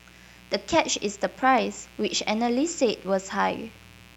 the catch is the price which analysts said was high